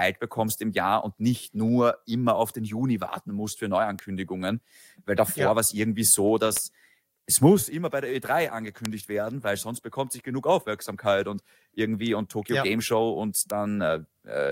bekommst im Jahr und nicht nur immer auf den Juni warten musst für Neuankündigungen. Weil davor ja. war es irgendwie so, dass es muss immer bei der E3 angekündigt werden, weil sonst bekommt sich genug Aufmerksamkeit und irgendwie und Tokyo ja. Game Show und dann, äh, äh